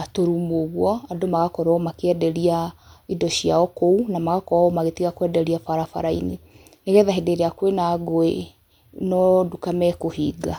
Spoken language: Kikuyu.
tũrumu ũguo, andũ magakorwo makĩenderia indo ciao kũu na magakorwo magĩtiga kwenderia barabara-inĩ nĩgetha hĩndĩ ĩrĩa kwĩna ngũĩ, no nduka mekũhinga.